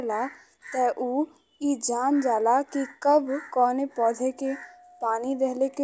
बा ते ऊ ई जान जाला कि कब कउने पौधे के पानी दिहल के